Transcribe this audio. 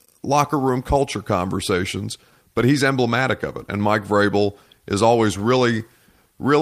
locker room culture conversations. But he's emblematic of it, and Mike Vrabel is always really,